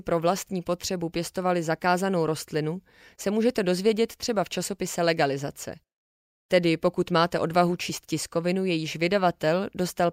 pro vlastní potřebu pěstovali zakázanou rostlinu, se můžete dozvědět třeba v časopise Legalizace. Tedy pokud máte odvahu číst tiskovinu, jejíž vydavatel dostal